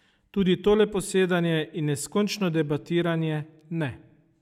Tudi tole posedanje in neskončno debatiranje ne.